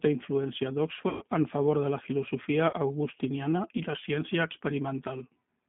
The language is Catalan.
influència d'Oxford en favor de la filosofia agustiniana i la ciència experimental.